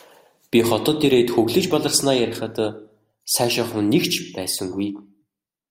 Би хотод ирээд хөглөж баларснаа ярихад сайшаах хүн нэг ч байсангүй.